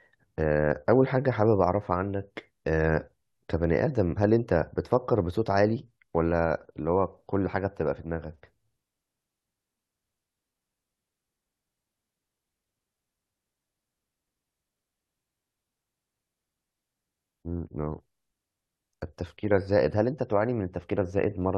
آه، اول حاجه حابب اعرفها عنك آه، كبني ادم هل انت بتفكر بصوت عالي ولا اللي هو كل حاجه بتبقى في دماغك مم، نعم. التفكير الزائد هل انت تعاني من التفكير الزائد مرض